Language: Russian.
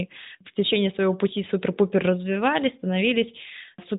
в течение своего пути супер-пупер развивались, становились супер